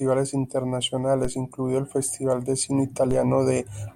festivales internacionales, incluido el Festival de Cine Italiano de